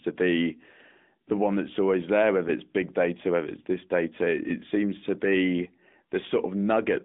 to be the one that's always there, whether it's big data, whether it's this data. It seems to be the sort of nugget